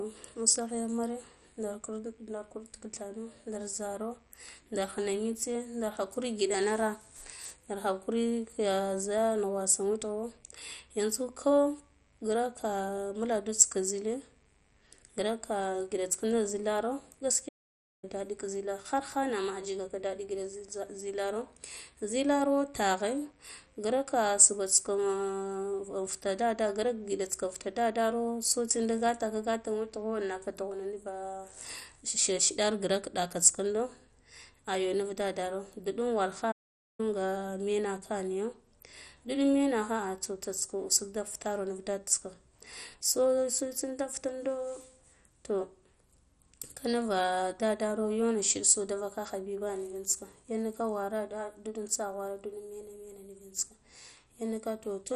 usah ya gh mare nde kur ndarkur tidhano nda zaro ndar khina mitse ndar hakuri ngiɗana nɗar hakuri ziya nu nugwasina in witgho yanzu ko ghraka bulaadu krisk zile graka ngiɗits kinda zilaro gaskiya gaka deɗik zikkla khir khanama aji gaka daɗi ngida zul zilaro zilaro taghe grakka subhats ka in vu infita dade grako giɗe futa dadero so tsin nda gata gata in witgho naka dughno nuva shi shida ra graka data ƙindo ayo nuro dadero duɗun wirlaha nga menake nijo duɗun nija kha tso ksaska usu da fitaro nut dada kho so tsindi da futundo to kinda va dadro yona shiɗi so vava kha bi ba nivits kha yarinika wane nda nduɗum tsaghwara mene mene nivits ka yan nika to